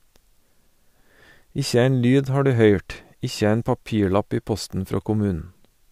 Ikkje ein lyd har du høyrt, ikkje ein papirlapp i posten frå kommunen.